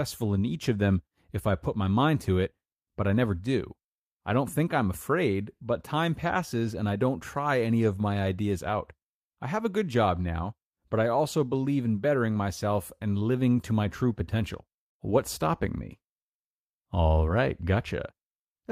in each of them if I put my mind to it, but I never do. I don't think I'm afraid, but time passes and I don't try any of my ideas out. I have a good job now, but I also believe in bettering myself and living to my true potential. What's stopping me? All right, gotcha.